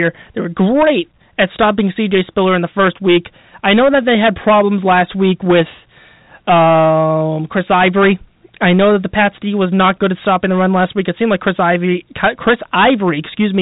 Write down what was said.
here. They were great at stopping CJ Spiller in the first week. I know that they had problems last week with um, Chris Ivory. I know that the Pats D was not good at stopping the run last week. It seemed like Chris Ivory, Chris Ivory, excuse